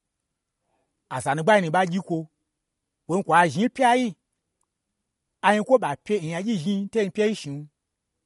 aza nu gbai nu ɓa gyi kwo, kwo kwa zhni n pya yi anyi kwo ɓa pye n nyagyi zhni to nyipyei shnin,